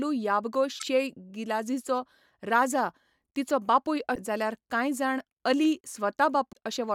याबगो शेय गिलाझीचो राजा तिचो बापूय अशें जाल्यार कांय जाण अली स्वता बापूय अशें